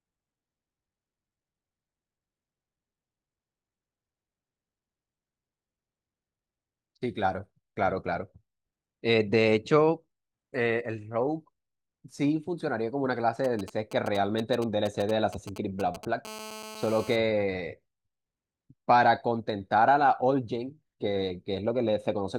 Sí, claro, claro, claro. Eh, de hecho, eh, el Rogue sí funcionaría como una clase de DLC que realmente era un DLC del Assassin's Creed Black Flag, solo que para contentar a la old gen, que, que es lo que le- se conoce